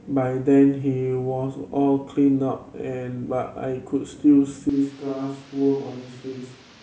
by then he was all cleaned up and but I could still see scars on his face